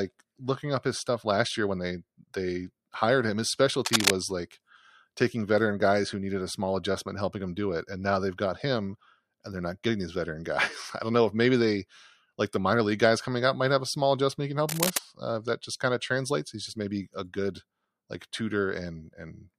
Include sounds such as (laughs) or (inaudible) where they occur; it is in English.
like looking up his stuff last year when they they hired him, his specialty was like taking veteran guys who needed a small adjustment, helping them do it, and now they've got him and they're not getting these veteran guys. (laughs) I don't know if maybe they like the minor league guys coming up might have a small adjustment you can help him with. Uh, that just kind of translates. He's just maybe a good like tutor and and